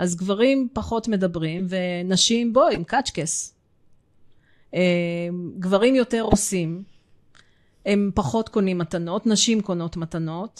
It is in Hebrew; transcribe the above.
אז גברים פחות מדברים, ונשים, בואי, עם קאצ'קס. אה, גברים יותר עושים, הם פחות קונים מתנות, נשים קונות מתנות,